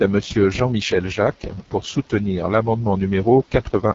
à Monsieur Jean-Michel Jacques, pour soutenir l’amendement numéro quatre-vingt-un.